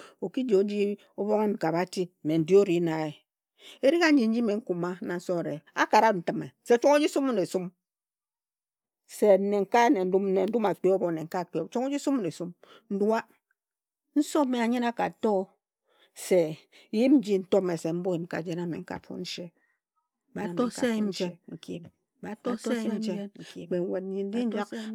o ki ji un oji bhong un nkab ati, me nri ori na ye. Erig a ji nji mme nkuma na ns o ure, akara m ntime se chong oji sum un esum. Se nenka nendum, nenkae akpi obho nendum a kpi obho. Chong o ji sum un esum. Ndua. Nse o me anyine akato se yim nji me nto me se mboyim ka jena me nkafon nse. Kpe a to se nyim jen, nki yim, kpe ato se nyim jen, kpe nwet nyi ndi njak,